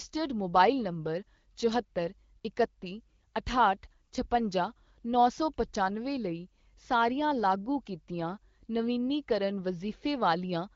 registered mobile number ਚੁਹੱਤਰ ਇਕੱਤੀ ਅਠਾਹਠ ਛਪੰਜਾ ਨੌਂ ਸੌ ਪਚਾਨਵੇਂ ਲਈ ਸਾਰੀਆਂ ਲਾਗੂ ਕੀਤੀਆਂ ਨਵੀਨੀਕਰਨ ਵਜ਼ੀਫੇ ਵਾਲੀਆਂ